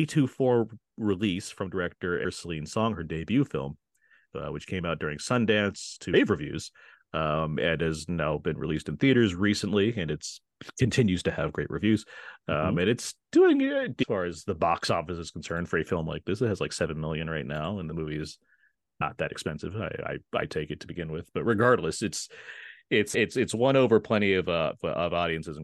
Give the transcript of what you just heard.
A24 release from director and Celine Song, her debut film, uh, which came out during Sundance to rave reviews. Um, and has now been released in theaters recently, and it's continues to have great reviews. Um, mm-hmm. And it's doing uh, far as the box office is concerned for a film like this. It has like 7 million right now, and the movie is not that expensive. I, I, I take it to begin with. But regardless, it's. It's it's it's won over plenty of uh of audiences and